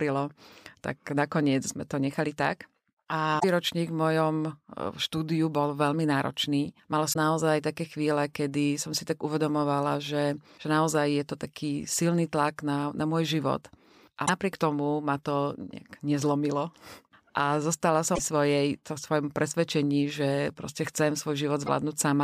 Tak nakoniec sme to nechali tak. A ročník v mojom e, štúdiu bol veľmi náročný. Mala naozaj také chvíle, kedy som si tak uvedomovala, že, že naozaj je to taký silný tlak na, na môj život. napriek tomu ma to nezlomilo a zostala som svojej, to svojom presvedčení, že proste chcem svoj život zvládnuť sama.